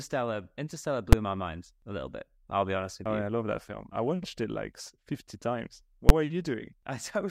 Interstellar, Interstellar blew my mind a little bit. I'll be honest with oh, you. I love that film. I watched it like 50 times. What were you doing? I don't